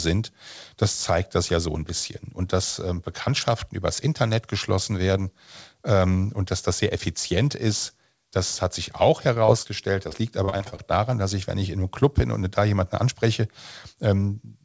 sind. Das zeigt das ja so ein bisschen. Und dass ähm, Bekanntschaften übers Internet geschlossen werden ähm, und dass das sehr effizient ist, das hat sich auch herausgestellt. Das liegt aber einfach daran, dass ich, wenn ich in einem Club bin und da jemanden anspreche, ähm,